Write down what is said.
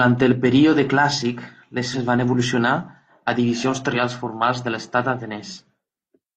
Durant el període clàssic, les van evolucionar a divisions territorials formals de l'Estat atenès.